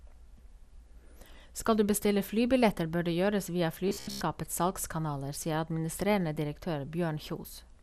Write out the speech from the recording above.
Skal du bestille flybilletter bør det gjøres via flyselskapets salgskanaler, sier administrerende direktør Bjørn Kjos.